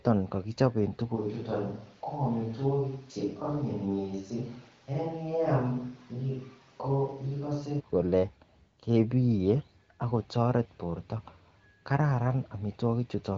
choton ko kichobe tukuk chuton nii ko omitwokik che onyiny missing yaani yeam ko ikose kole kebiye akotoret borto. Kararan omitwokik chuton